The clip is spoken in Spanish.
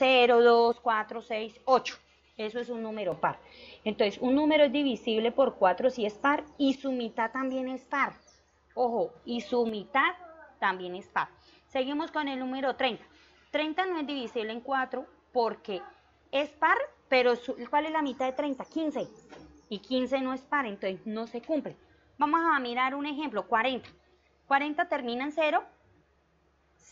0, 2, 4, 6, 8. Eso es un número par. Entonces, un número es divisible por 4 si es par y su mitad también es par. Ojo, y su mitad también es par. Seguimos con el número 30. 30 no es divisible en 4 porque es par, pero ¿cuál es la mitad de 30? 15. Y 15 no es par, entonces no se cumple. Vamos a mirar un ejemplo, 40. 40 termina en 0